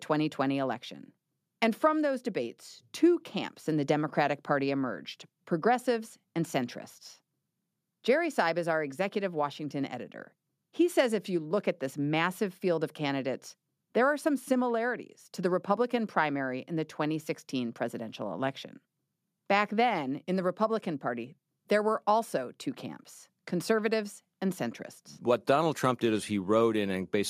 2020 election. And from those debates, two camps in the Democratic Party emerged progressives and centrists. Jerry Seib is our executive Washington editor. He says if you look at this massive field of candidates, there are some similarities to the Republican primary in the 2016 presidential election. Back then, in the Republican Party, there were also two camps conservatives and centrists. What Donald Trump did is he rode in and